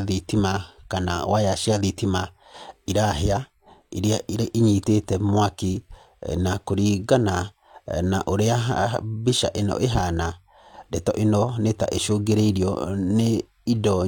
thitima kana waya cia thitima irahĩa irĩa inyitĩte mwaki na kũringana na ũrĩa mbica ĩno ĩhana, ndeto ĩno nĩ ta icũngĩrĩirio nĩ indo